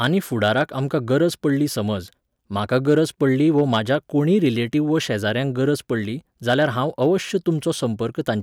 आनी फुडाराक आमकां गरज पडली समज, म्हाका गरज पडली वा म्हज्या कोणूय रिलेटिव्ह वा शेजाऱ्यांक गरज पडली, जाल्यार हांव अवश्य तुमचो संपर्क